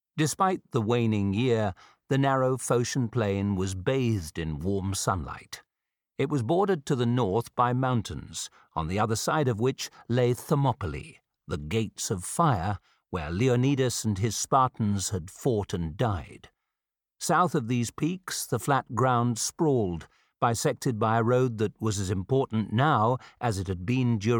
Despite the waning year, the narrow Phocian plain was bathed in warm sunlight. It was bordered to the north by mountains, on the other side of which lay Thermopylae, the gates of fire, where Leonidas and his Spartans had fought and died. South of these peaks, the flat ground sprawled, bisected by a road that was as important now as it had been during